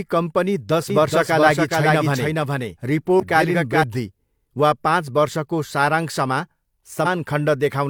company दस वर्षका लागि छैन भने, रिपोर्टमा 'दीर्घकालीन वृद्धि' वा 'पाँच वर्षको सारांश' मा समान खण्ड देखाउन